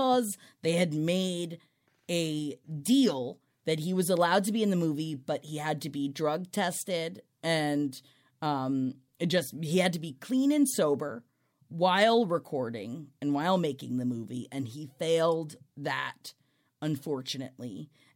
because they had made a deal that he was allowed to be in the movie, but he had to be drug tested and um, it just he had to be clean and sober while recording and while making the movie, and he failed that unfortunately.